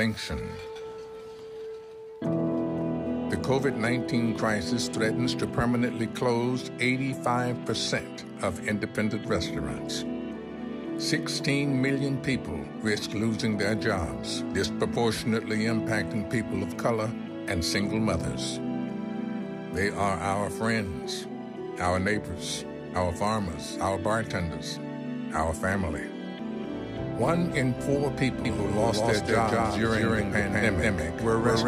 extinction. The COVID 19 crisis threatens to permanently close 85% of independent restaurants. 16 million people risk losing their jobs, disproportionately impacting people of color and single mothers. They are our friends, our neighbors, our farmers, our bartenders, our family. One in four people who lost their jobs during the pandemic were